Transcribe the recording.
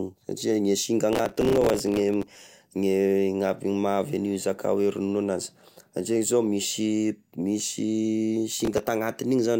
iny satria gne singa agnatinao aza gne, gne avy mahavy an'io izaka hoe ronono azy satria zao misy misy singa tagnatin'igny zany